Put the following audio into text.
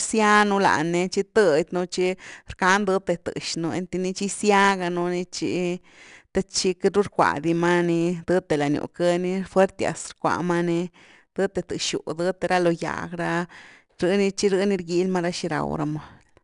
rzyanu lanni, tchi tëddy nú tchi rckan dëdte th’xnu einty ni tchi gizyaga nu ni tchi te tchi queity ru rckua di ma ni dëthe lany gyw, que ni fuertias rckua ma ni dëthe th’xgyw dëthe ra lo gyag ra rh ni tchi rh’ ni rgil rama ra xi raw rama.